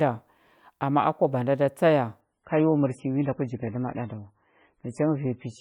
ənda ama a kwaba nda da tsa ya ka yo mər chul wi nda ku jigadəma ɗa nda wa nacha ngə vanya pəchi